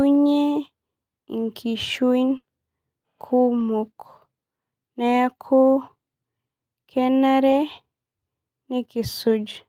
inkishuin kumok neeku kenare nikisuj